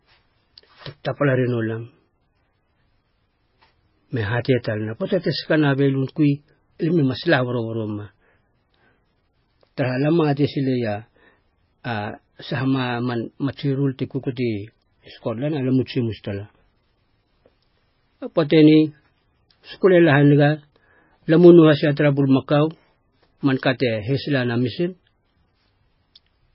taptapala renoulam me hatei talana. Poata te sakana belun kui a limiou e mas la boroboro muma taraha alam ma atei silei a- a mats saha matsi rul ti kukuti i scotlan, alam u tsimus tala. A poata eni u skul e na haniga, alam u nou has ia tara bulmakau, a manka te heis la na misin.